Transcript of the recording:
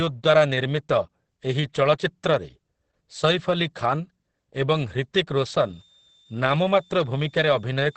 ଦ୍ୱାରା ନିର୍ମିତ ଏହି ଚଳଚ୍ଚିତ୍ରରେ ସୈଫ୍ ଅଲି ଖାନ୍ ଏବଂ ହ୍ରିତିକ୍ ରୋଶନ୍ ନାମମାତ୍ର ଭୂମିକାରେ ଅଭିନୟ